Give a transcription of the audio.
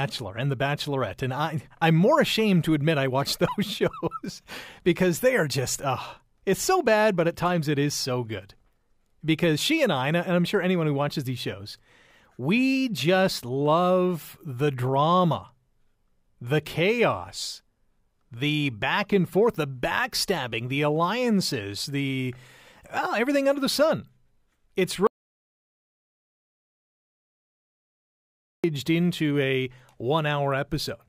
Bachelor and The Bachelorette. And I, I'm more ashamed to admit I watch those shows because they are just, uh, it's so bad, but at times it is so good. Because she and I, and I'm sure anyone who watches these shows, we just love the drama, the chaos, the back and forth, the backstabbing, the alliances, the well, ah, everything under the sun it's really packaged into a one hour episode.